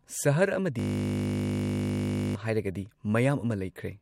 ꯁꯍꯔ ꯑꯃꯗꯤ ꯍꯥꯏꯔꯒꯗꯤ ꯃꯌꯥꯝ ꯑꯃ ꯂꯩꯈ꯭ꯔꯦ꯫